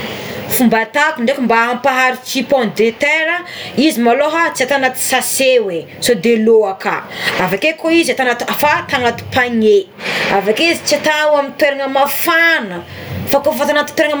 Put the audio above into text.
Fomba atako draiky mba ampaharitry pomme de terra izy maloha tsy atao anaty sase oé sao de lo akany aveke ko izy atao anaty fa atao anaty panier avekeo izy tsy atao amin'ny toerana mafana à fa izy ko atao toerana